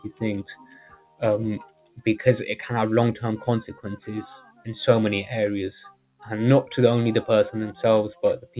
things um, because it can have long term consequences in so many areas and not to only the person themselves but the